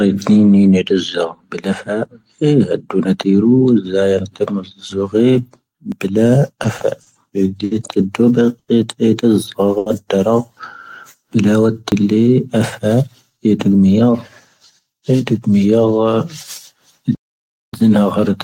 ⵏⵉⵎⵎⴰⵜⵉⵏ ⵣⴰⵀⵔⵓⴽ ⵀⴰⴷⴷⵉⵏⴰ ⴽⵉⵔⵓ ⵣⴰⵢⴰⴽⵉⵏ ⵎⴰⵏⵉ ⵣⵉⵀⵔⵓ ⴱⵉⵍⴰ ⴰⴼⴰ ⴱⵉⵍⴰ ⵡⴰⵜⵜⵉⵏⴻ ⴰⴼⴰ ⵡⵉⵢⴻⵜⵜⵉⵏⴰⵏ ⵡⴰⵔ ⴽⵓⴷⵡⴰⵜⵉⵍ ⵍⴻⵔⴰ ⵎⴰⵏⵙⵓⵇⵓⵍ